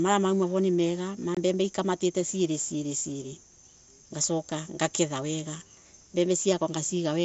ni mbega ma mbembe ikamatite ciiri ciiri, ngacoka ngaketha weega ngacoka ngekira